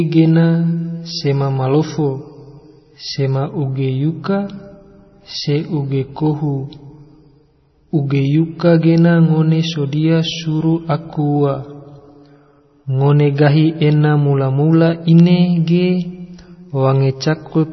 gena sema malofo, sema uge yuka, se uge kohu. uge yuka gena ngone sodia suru aku ua, ngone gahi ena mula-mula ine ge, wange cako